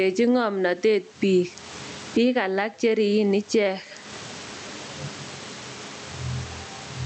ng�omnateet biik biik alak cheriyin icheck